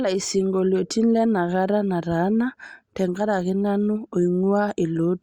isingolioitin lenakata nataana tenkaraki nanu oing'uaa ilootuata